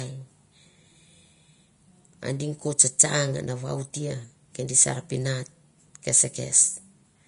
a di ko tsa tsang voatie ke di sar pinak keskes